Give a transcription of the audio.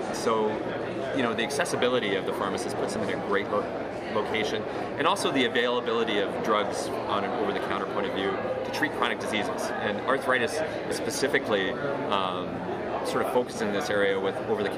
So, you know, the accessibility of the pharmacist puts them in a great lo- location and also the availability of drugs on an over-the-counter point of view to treat chronic diseases. And arthritis is specifically um, sort of focused in this area with over-the-counter